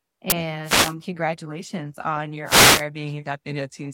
And um, congratulations on your honor of being inducted into